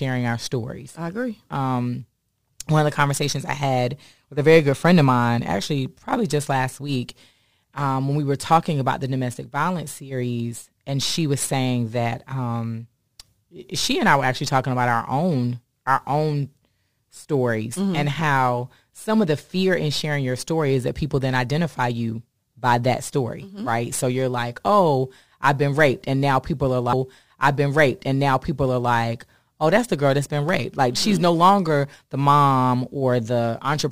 sharing our stories. I agree. Um, one of the conversations I had with a very good friend of mine, actually probably just last week, um, when we were talking about the domestic violence series, and she was saying that um, she and I were actually talking about our own our own stories mm-hmm. and how some of the fear in sharing your story is that people then identify you by that story, mm-hmm. right? So you're like, oh, I've been raped. And now people are like, oh, that's the girl that's been raped. Like mm-hmm. she's no longer the mom or the